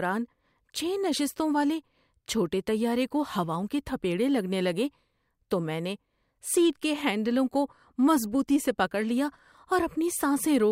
دوران چھے نشستوں والے چھوٹے طیارے کو ہواؤں کے تھپیڑے لگنے لگے تو میں نے سیٹ کے ہینڈلوں کو مضبوطی سے پکڑ لیا اور اپنی سانسیں روک